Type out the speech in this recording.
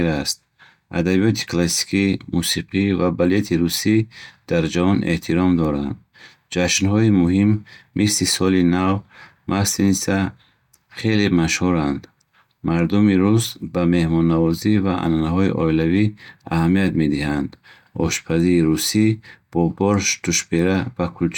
аст. Адабиёти классикӣ, мусиқӣ ва балети русӣ дар ҷаҳон эҳтиром доранд. Ҷашнҳои муҳим, мисли Соли нав, Масленитса хеле машҳуранд. Мардуми рус ба меҳмоннавозӣ ва анъанаҳои оилавӣ аҳамият медиҳанд. Ошпазии русӣ бо борш, тӯшбера ва